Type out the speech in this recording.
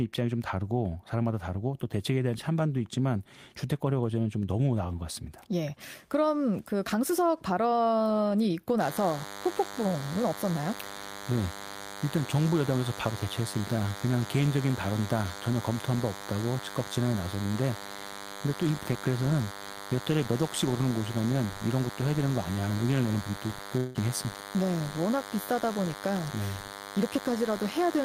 입장이 좀 다르고 사람마다 다르고 또 대책에 대한 찬반도 있지만 주택 거래 거제는 좀 너무 나은 것 같습니다. 예. 그럼 그 강수석 발언이 있고 나서 후폭풍은 없었나요? 네. 일단 정부 여당에서 바로 대체했습니다. 그냥 개인적인 발언이다. 전혀 검토한 바 없다고 즉각 진화에 나섰는데 근데 또 일부 댓글에서는 몇 달에 몇 억씩 오르는 곳이라면 이런 것도 해야 되는 거 아니야 하는 의견을 내는 분들도 했습니다. 네, 워낙 비싸다 보니까 네. 이렇게까지라도 해야 되는 거